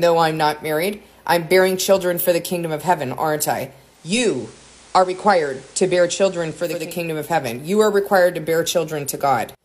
though I'm not married. I'm bearing children for the kingdom of heaven, aren't I? You are required to bear children for the kingdom of heaven. You are required to bear children to God.